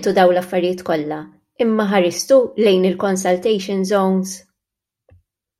dawn l-affarijiet kollha, imma ħaristu lejn il-consultation zones?